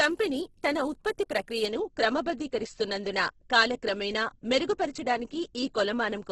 company తన ఉత్పత్తి ప్రక్రియను క్రమబద్ధీకరిస్తున్నందున కాలక్రమేణా మెరుగుపరచడానికి ఈ కొలమానం